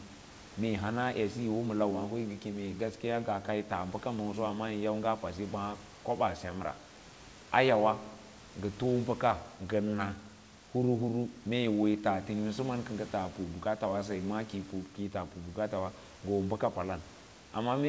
mee hana edsiyi yi nasaba. Hana mee baa wo an yau mee a haa bets baa lau gomnati ba mee jana edsiyi yi womalai waago yi mene gaskiya kaaka taa ɓaka sawo maa amma yin ngas kwasi ma ɓaa koɓaa semra a yawa nga too ko baka nga na kuruhuru mee yi wo yi tas thimasəma na ka nga tas nt ngan saye ma kiyitas pri birkatawa nfa hoo bkak kwala amma mee